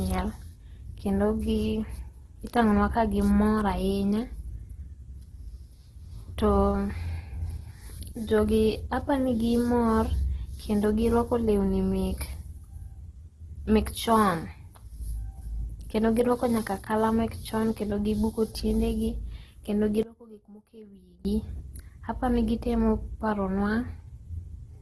miel kendo itangonwa ka gimor ahinya, to jogi apani gimor kendo girwako lewni mek chon kendo girwako nyaka akala mek chon ,kendo gibuko tiendegi kendo girwako gik moko e wigi. Apani gitemo paronwa